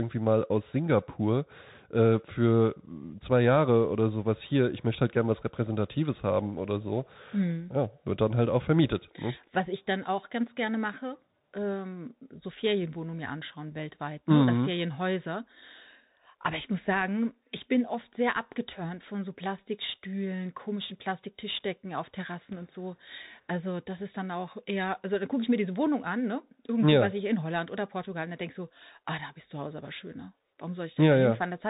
irgendwie mal aus Singapur äh, für zwei Jahre oder sowas hier, ich möchte halt gern was Repräsentatives haben oder so. Mhm. Ja, wird dann halt auch vermietet. Ne? Was ich dann auch ganz gerne mache, ähm, so Ferienwohnungen mir anschauen weltweit ne? mhm. oder Ferienhäuser. Aber ich muss sagen, ich bin oft sehr abgeturnt von so Plastikstühlen, komischen Plastiktischdecken auf Terrassen und so. Also das ist dann auch eher, also dann gucke ich mir diese Wohnung an, ne? Irgendwo, ja. weiß ich, in Holland oder Portugal. Und dann denkst du, ah, da habe ich zu Hause aber schöner. Warum soll ich da ja, hinfahren? Ja. Da zahlst